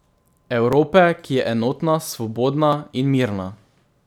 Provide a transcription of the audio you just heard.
Evrope, ki je enotna, svobodna in mirna.